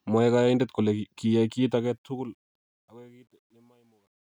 Mwaei konyoindet kole kiyai "kit age tugul , agoi kiit nemaimugak".